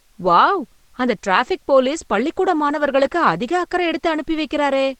Wow! அந்த traffic police பள்ளிக்கூட மாணவர்களுக்கு அதிக அக்கறை எடுத்து அனுப்பி வெக்கறாரே.